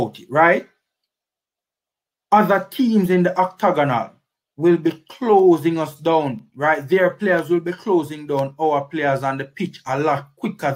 it, right? Other teams in the octagonal will be closing us down, right? Their players will be closing down our players on the pitch a lot quicker